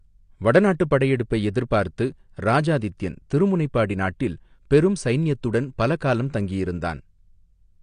வடநாட்டுப் படையெடுப்பை எதிர்பார்த்து இராஜாதித்யன் திருமுனைப்பாடி நாட்டில் பெரும் சைன்யத்துடன் பல காலம் தங்கியிருந்தான்.